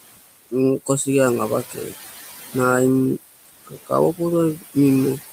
mm tee waka anapakei. Nagai cocoa uuo kugemmtoi mimmo